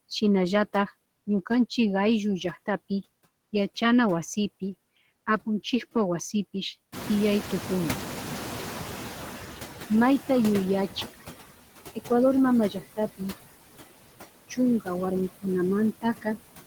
shinallatak ñukanchik ayllu llaktapi yachana wasipi apunchikpuk wasipi tian tukunmi mayta yuyachik Ecuador mama llaktapi chunka warmikunamantaka